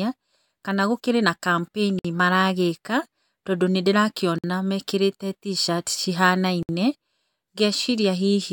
kana gũkĩrĩ na kampĩini mara gĩka tondũ nĩndĩrakĩona mekĩrĩte T.shirt cihana-inĩ ngeciria hihi